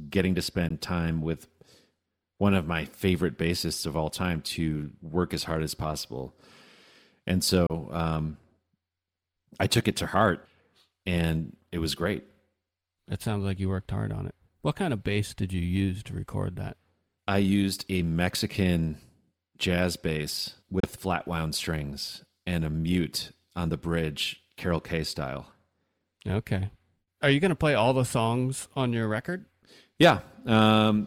getting to spend time with one of my favorite bassists of all time to work as hard as possible. And so um, I took it to heart and it was great. It sounds like you worked hard on it. What kind of bass did you use to record that? I used a Mexican jazz bass with flat wound strings and a mute on the bridge, Carol Kaye style. Okay. Are you going to play all the songs on your record? Yeah. Um,